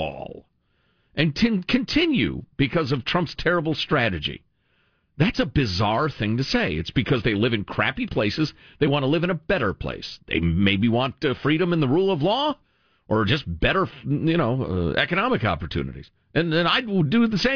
wall and t- continue because of Trump's terrible strategy. That's a bizarre thing to say. It's because they live in crappy places. They want to live in a better place. They maybe want uh, freedom and the rule of law or just better, you know, uh, economic opportunities. And then I'd do the same